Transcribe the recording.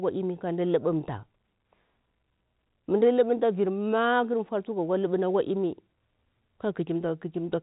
imi ka amda lubumta vir matar tsuwa gakwa luɓuni akwa imi kichimta,